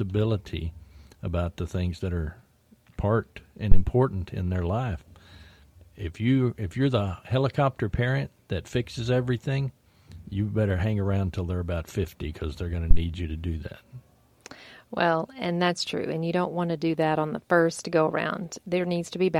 irresponsibility about the things that are part and important in their life, if you if you're the helicopter parent that fixes everything, you better hang around till they're about 50 because they're going to need you to do that. Well, and that's true. And you don't want to do that on the first go around. There needs to be